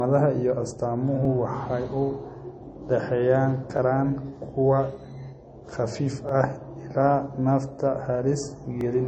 iyo astaamuhu waxay u dhaxayn karaan kuwo khafiif ah ilaa nafta halis